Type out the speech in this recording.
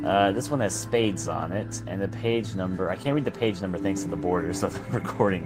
Uh, this one has spades on it, and the page number... I can't read the page number thanks to the borders of the recording